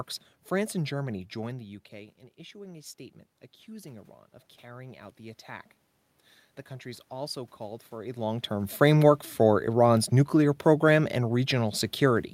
France and Germany joined the UK in issuing a statement accusing Iran of carrying out the attack. The countries also called for a long term framework for Iran's nuclear program and regional security.